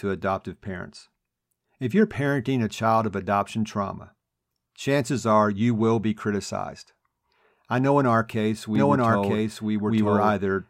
to adoptive parents. If you're parenting a child of adoption trauma, chances are you will be criticized. I know in our case, we were told we were either